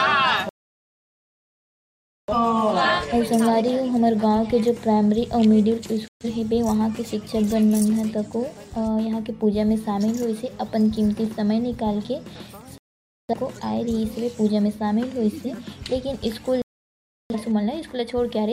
सोमवारी हमारे हो गाँव के जो प्राइमरी और मिडिल स्कूल है वे वहाँ के शिक्षक गण मन तक तको यहाँ के पूजा में शामिल हुए से अपन कीमती समय निकाल के तको आए रही हे पूजा में शामिल हुई हे लेकिन स्कूल वापस ओमन स्कूल छोड़ के आ रही